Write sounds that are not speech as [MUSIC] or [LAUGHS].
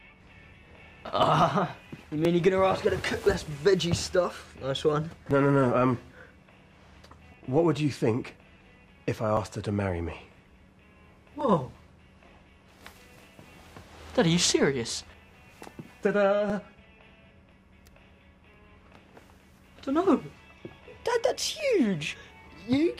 Ah, [LAUGHS] uh, you mean you're gonna ask her to cook less veggie stuff? Nice one. No, no, no. Um, what would you think if I asked her to marry me? Whoa. Dad, are you serious? Ta-da! don't know. Dad, that's huge. You